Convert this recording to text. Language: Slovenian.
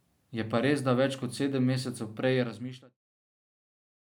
Je pa res, da več kot sedem mesecev prej razmišljati o tem res ni treba.